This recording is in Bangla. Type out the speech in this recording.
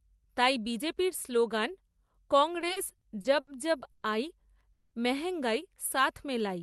তাই বিজেপির স্লোগান, কংগ্রেস, যব যব আই, মেহঙ্গাই সাথ মে লাই